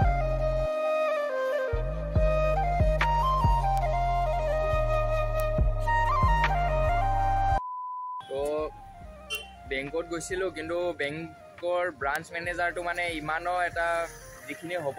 বেংকত গৈছিলোঁ কিন্তু বেংকৰ ব্ৰাঞ্চ মেনেজাৰটো মানে ইমানো এটা যিখিনি হ'ব